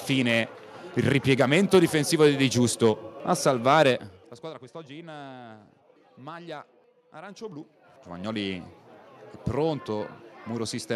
fine il ripiegamento difensivo di Di Giusto a salvare la squadra quest'oggi in eh, maglia arancio-blu. Giovagnoli è pronto, muro